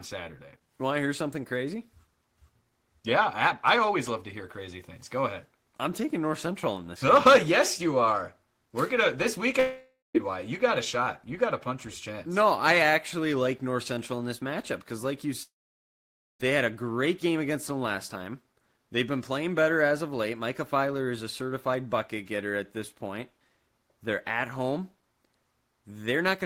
Saturday. Want to hear something crazy? Yeah, I always love to hear crazy things. Go ahead. I'm taking North Central in this. Oh, yes, you are. We're gonna this weekend's Why you got a shot? You got a puncher's chance. No, I actually like North Central in this matchup because, like you had a great game against them last time. They've been playing better as of late. Micah Filer is a certified bucket getter at this point. They're at home. They're not going